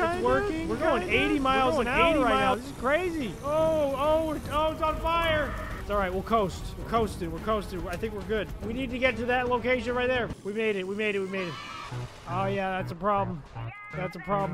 It's working, kind of. We're going 80 miles an hour right now. This is crazy. Oh, oh, oh, it's on fire. It's all right. We'll coast. We're coasting. We're coasting. I think we're good. We need to get to that location right there. We made it. We made it. We made it. Oh, yeah, that's a problem. That's a problem.